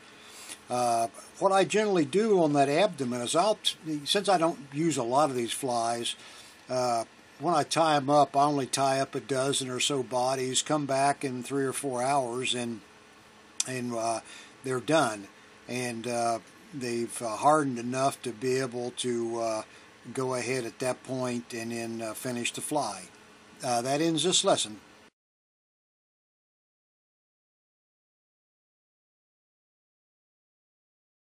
Uh, what I generally do on that abdomen is I'll since I don't use a lot of these flies. Uh, when I tie them up, I only tie up a dozen or so bodies. Come back in three or four hours, and and uh, they're done, and uh, they've uh, hardened enough to be able to go ahead at that point and then finish the fly. that ends this lesson.